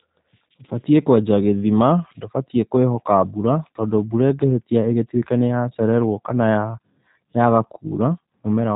Batiĩ kwenja gĩthima, ndũbatiĩ kwĩhoka mbura, tondũ mbura ĩngĩhĩtia ĩgĩtuĩke nĩ yacererwo kana yaga kura, mũmera